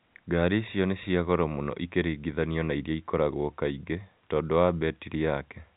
Ngari icio nĩ cia goro mũno ikĩringithanio na iria ikoragwo kaingĩ .Tondũ wa betiri yake.